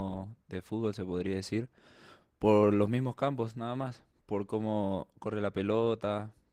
de fútbol, se podría decir, por los mismos campos nada más, por cómo corre la pelota,